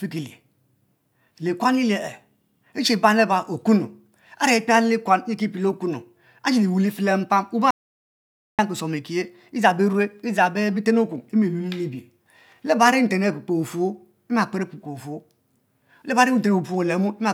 kelie likuan alie chiban daba okuuu chre piale likuan nyi iri ki kpie le okunu are liwu life le mpam waban dzan kiten ekiye dzang kisuom izan bi len okum eleu lue leba ri nten akpe kpe offuo makper akpekpe ofu labo ri nten wupuong olema ma